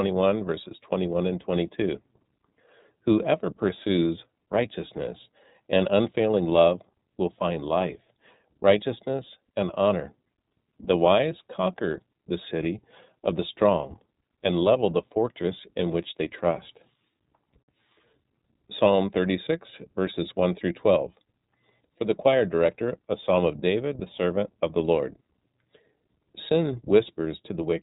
21, verses 21 and 22. Whoever pursues righteousness and unfailing love will find life, righteousness, and honor. The wise conquer the city of the strong and level the fortress in which they trust. Psalm 36, verses 1 through 12. For the choir director, a psalm of David, the servant of the Lord. Sin whispers to the